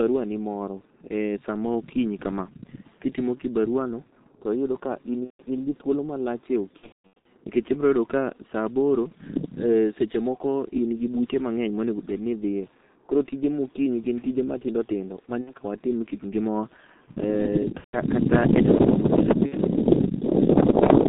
kibarua ni moro e samaokinyi kama. Kitimo kibarua no, to iyudo kain gi thuolo malach e okinyi. Nikech ibroyudo ka sa aboro seche moko in gi buche mang'eny monegobed ni idhiye. Koro tije mokinyi gin tije matindotindo ma nyaka watim e kit ngimawa kata e dakwa ma pilepile.